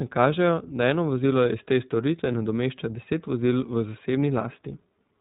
kažejo, da eno vozilo iz te storitve nadomešča deset vozil v zasebni lasti.